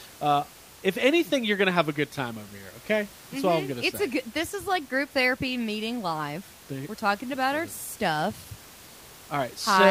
Uh, if anything, you're gonna have a good time over here. Okay, that's mm-hmm. all I'm mm-hmm. gonna it's say. A good, this is like group therapy meeting live. They, We're talking about our stuff. All right. So, Hi,